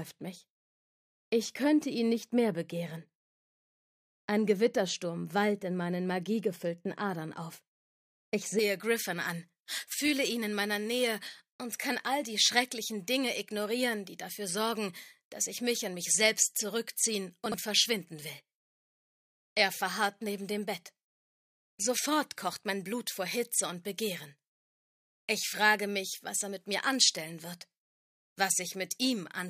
mich. Ich könnte ihn nicht mehr begehren. Ein Gewittersturm wallt in meinen magiegefüllten Adern auf. Ich sehe Griffin an, fühle ihn in meiner Nähe und kann all die schrecklichen Dinge ignorieren, die dafür sorgen, dass ich mich an mich selbst zurückziehen und verschwinden will. Er verharrt neben dem Bett. Sofort kocht mein Blut vor Hitze und Begehren. Ich frage mich, was er mit mir anstellen wird, was ich mit ihm